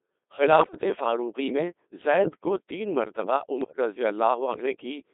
خلافت فاروقی میں زید کو تین مرتبہ عمر رضی اللّٰہ عنہ کی